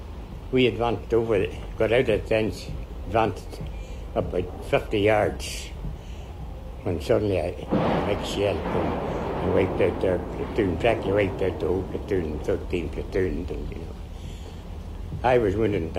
we advanced over, got out of the trench, advanced about 50 yards when suddenly a big shell came and wiped out their platoon, practically wiped out the whole platoon, 13 platoon, and, you know. I was wounded in the